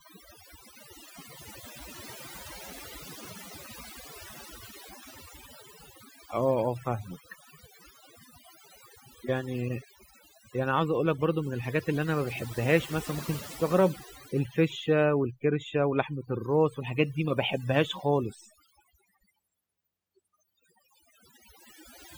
اه اه فاهمك يعني يعني عاوز اقول لك برضو من الحاجات اللي انا ما بحبهاش مثلا ممكن تستغرب الفشة والكرشة ولحمة الراس والحاجات دي ما بحبهاش خالص